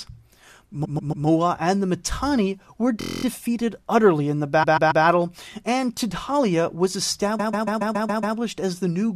Muwa and the Mitanni were defeated utterly in the battle, and Tudhaliya was established as the new